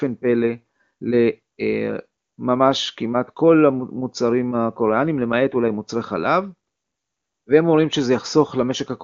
פלא אה, ממש כמעט כל המוצרים הקוריאנים למעט אולי מוצרי חלב והם אומרים שזה יחסוך למשק